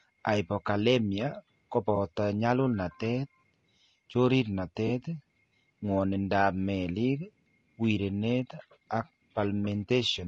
hypokalemia koboto nyalulnatet, chorirnatet, ng'wonindab meelik, wirenet ak palpitations